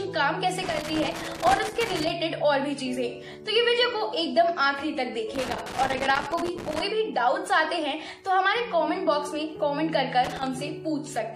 काम कैसे करती है और उसके रिलेटेड और भी चीजें तो ये वीडियो को एकदम आखिरी तक देखेगा और अगर आपको भी कोई भी डाउट आते हैं तो हमारे कॉमेंट कमेंट बॉक्स में कमेंट कर कर हमसे पूछ सकते